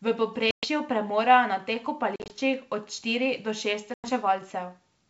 V povprečju premorejo na teh kopališčih od štiri do šest reševalcev.